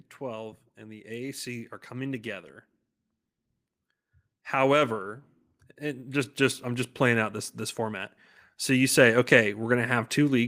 12 and the AAC are coming together. However, and just just I'm just playing out this this format. So you say, okay, we're going to have two leagues